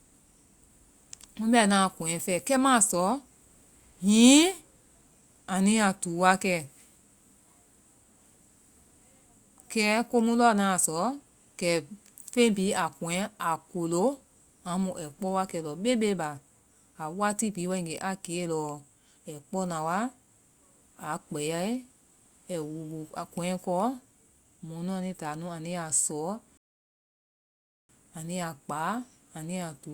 Ŋ bɛ na kɔŋɛ fɛ. Kɛ ma sɔ hiŋi anu ya tuu wakɛ. Kɛ komu lɔ na sɔ, kɛ feŋ bi a kɔŋɛ, a kolo a mu ai kpɔ wakɛ lɔbebeba. A wati bi a ke lɔ, ai kpɔ na wa, a kpɛyae, a wuwu a kɔŋɛ kɔ. Mɔnu ani ta nu a nu ya sɔɔ, anui ya kpa, anu ya tuu,